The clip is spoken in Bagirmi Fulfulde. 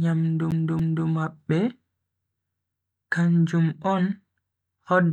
Nyamdu mabbe kanjum on